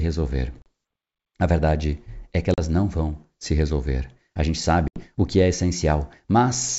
resolver. A verdade é que elas não vão se resolver. A gente sabe o que é essencial, mas